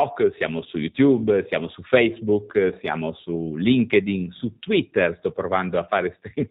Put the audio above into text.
TikTok, siamo su YouTube, siamo su Facebook, siamo su LinkedIn, su Twitter, sto provando a fare streaming